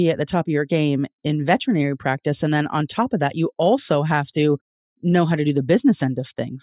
be at the top of your game in veterinary practice. And then on top of that, you also have to know how to do the business end of things.